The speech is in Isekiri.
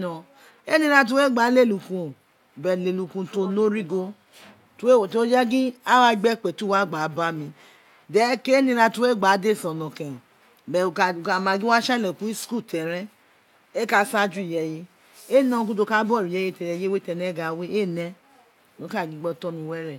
winogho ee ne ina ti wee gbaa lete ukan but lele ukun ti one erighe to je gin a wa gbe ekpetu wa gba ra mi then ke ee ne ina ti wee gba ra design onokeren but wo ka ma gin wo wa tsale kin school terlen ei ka se ju ireje ee ne urun ki urun ti o ka bogho ireye ni eye tene gha we ee ne mo ka